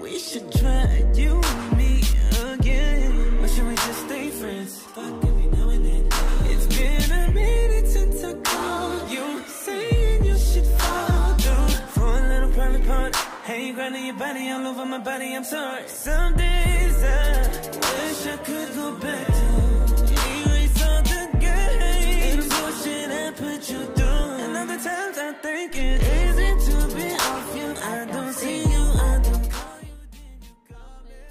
should try you and me again Why should we just stay friends? Fuck every now and then It's been a minute since I called you Saying you should fall through For a little private part Hey, you grinding your body all over my body, I'm sorry Some days I wish I could go back to Erase all the games And bullshit I put you through And other times I think it